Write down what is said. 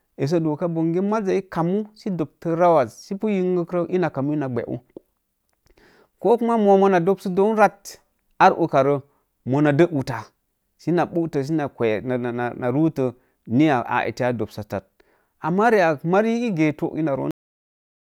Essə doka bonge maza ii kammu sə dobto rauwaz sə pu yingigre ina kammu ina bewu, ko kuma mo mona dobsok don rat, ar uka ree muna dee utta. sə na buttə sə na kwa, na na na ruu to niya ə etti a dobsattak ama riak mari gee to ina ron